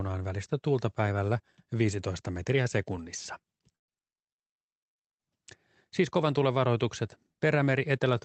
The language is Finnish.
lounaan välistä tuulta päivällä 15 metriä sekunnissa. Siis kovan tulen varoitukset. Perämeri etelätuulta